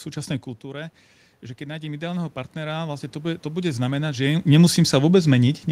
súčasnej kultúre, že keď nájdem ideálneho partnera, vlastne to bude, to bude znamenať, že nemusím sa vôbec meniť,